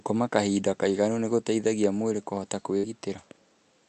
Gũkoma kahinda kaĩganu nĩ gũteithagia mwĩrĩ kũhota kwĩgitĩra.